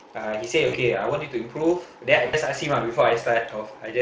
uh he say okay I want you to improve then I just ask him ah before I start off I just